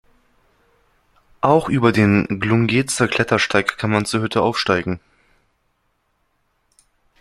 Auch über den "Glungezer-Klettersteig" kann man zur Hütte aufsteigen.